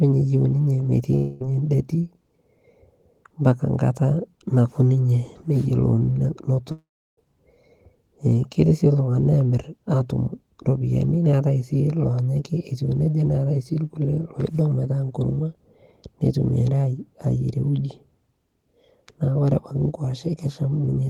apeny eyeu ninchee meitainii ninyee ndetiii mpakaa nkataa nakuu ninyee neyolounii noturunii ketii sii ltungana emir atum ropiyanii neatai sii lonyaa ake etuu nejaa neatai sii nkulie loidong metaa nkurumua neitumiariii ayerie ujii. Naa kore abaki nkuashee kesham ninyee